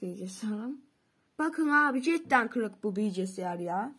bir cesam. Bakın abi cidden kırık bu bir cesar ya.